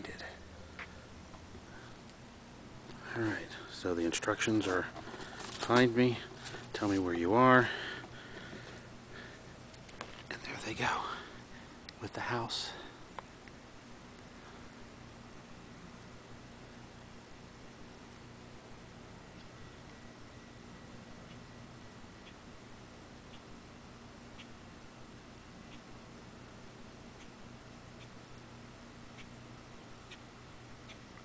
it. Alright, so the instructions are find me, tell me where you are, and there they go with the house.